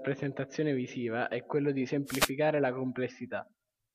rappresentazione visiva è quello di semplificare la complessità.